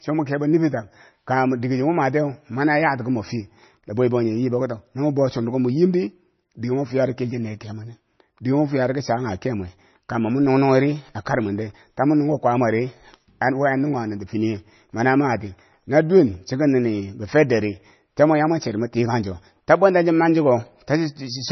cho mwi kebo niffir tak, kanghe dike cho momatiye mani yatikimo fiye la bwe bangjinghe yi bo ki to, no ko bow chundukur mwiyimdi kange mofiyari kilchi nin dike mwa fiyari ko cha kanghe kemwe kambo mo nungnugheri akarmwande ta mo nung ki kwamweri an we a nung kang nenti finiye? manaa mati no duwen chiki nini bi fedderi chanwo mwancheri mwitikancho ta bwenta chiman chuko ta chi chi